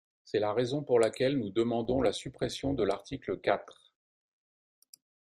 C’est la raison pour laquelle nous demandons la suppression de l’article quatre.